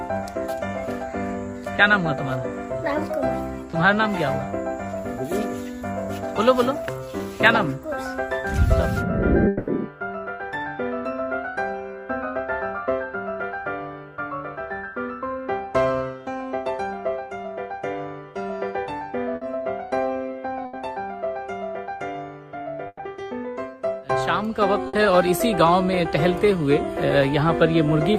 क्या नाम हुआ तुम्हारा राम कुमार तुम्हारा नाम क्या हुआ बोलो बोलो क्या नाम है शाम का वक्त है और इसी गांव में टहलते हुए यहाँ पर ये मुर्गी